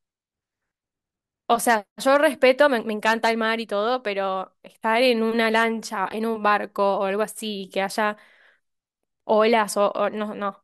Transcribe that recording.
O sea, yo respeto, me, me encanta el mar y todo, pero estar en una lancha, en un barco o algo así, que haya olas o, o- no, no,